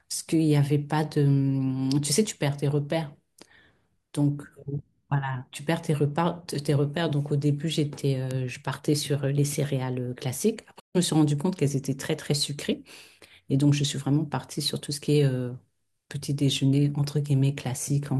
Parce qu'il n'y avait pas de... Tu sais, tu perds tes repères. Donc, euh, voilà, tu perds tes repères. Tes repères. Donc, au début, j'étais, euh, je partais sur euh, les céréales euh, classiques. Après, me suis rendu compte qu'elles étaient très, très sucrées. Et donc, je suis vraiment partie sur tout ce qui est euh, petit déjeuner, entre guillemets, classique